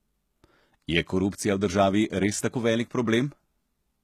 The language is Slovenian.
Je korupcija v državi res tako velik problem?